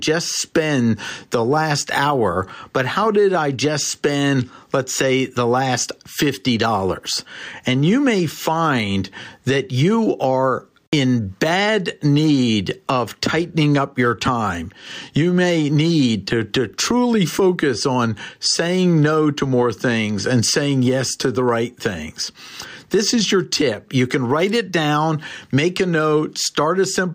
just spend the last hour, but how did I just spend, let's say, the last $50? And you may find that you are in bad need of tightening up your time. You may need to, to truly focus on saying no to more things and saying yes to the right things. This is your tip. You can write it down, make a note, start a simple